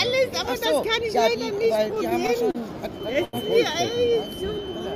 alles, aber so, das kann ich ja, leider nicht weil, probieren. Die schon, hat, Jetzt hier eigentlich